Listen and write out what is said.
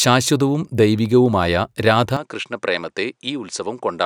ശാശ്വതവും ദൈവികവുമായ രാധാകൃഷ്ണപ്രേമത്തെ ഈ ഉത്സവം കൊണ്ടാടുന്നു.